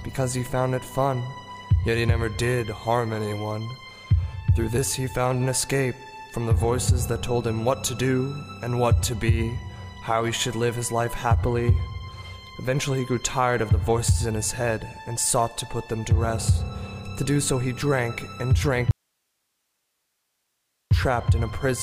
because he found it fun, yet he never did harm anyone. Through this, he found an escape from the voices that told him what to do and what to be, how he should live his life happily. Eventually, he grew tired of the voices in his head and sought to put them to rest. To do so, he drank and drank trapped in a prison,